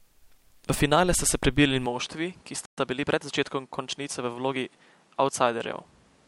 V finale sta se prebili moštvi, ki sta bili pred začetkom končnice v vlogi avtsajderjev.